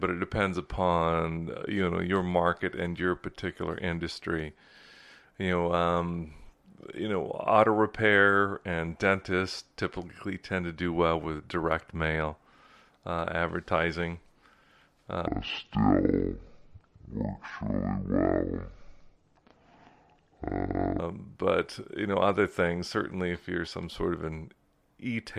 but it depends upon you know your market and your particular industry. You know, um, you know, auto repair and dentists typically tend to do well with direct mail uh, advertising. Uh, still, works really well. Um, but you know, other things certainly if you're some sort of an e-tailer